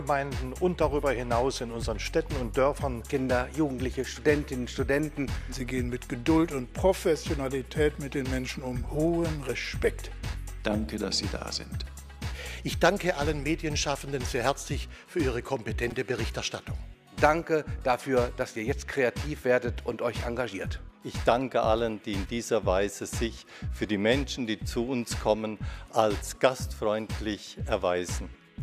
Pfarrgemeinden und darüber hinaus in unseren Städten und Dörfern, Kinder, Jugendliche, Studentinnen, Studenten. Sie gehen mit Geduld und Professionalität mit den Menschen um, hohen Respekt. Danke, dass Sie da sind. Ich danke allen Medienschaffenden sehr herzlich für ihre kompetente Berichterstattung danke dafür, dass ihr jetzt kreativ werdet und euch engagiert. Ich danke allen, die in dieser Weise sich für die Menschen, die zu uns kommen, als gastfreundlich erweisen.